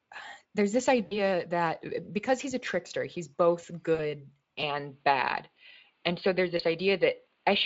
there's this idea that because he's a trickster, he's both good and bad. And so there's this idea that Eshu